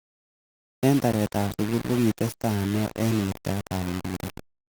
Eng taret ab sukul kokitestai ano ak wirtaet ab mpiret.